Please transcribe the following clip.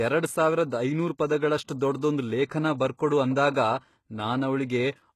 ಎರಡ್ ಸಾವರದ್ ಐನೂರು ಪದಗಳಷ್ಟು ದೊಡ್ದೊಂದ್ ಲೇಖನ ಬರ್ಕೊಡು ಅಂದಾಗ ನಾನ್ ಅವ್ಳಿಗೆ